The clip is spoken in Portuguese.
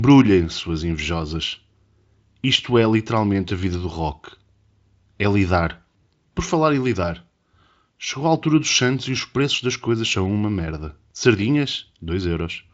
Embrulhem suas invejosas. Isto é literalmente a vida do rock. É lidar. Por falar em lidar. Chegou a altura dos Santos e os preços das coisas são uma merda. Sardinhas, 2 euros.